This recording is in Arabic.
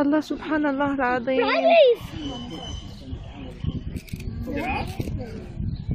الله سبحان الله العظيم